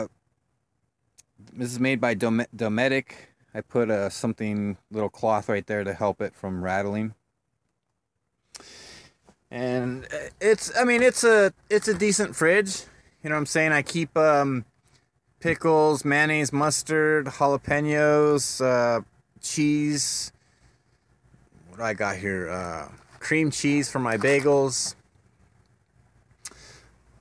this is made by Dometic. I put a uh, something little cloth right there to help it from rattling and uh, it's I mean it's a it's a decent fridge. You know what I'm saying? I keep um, pickles, mayonnaise, mustard, jalapenos, uh, cheese. What do I got here? Uh, cream cheese for my bagels.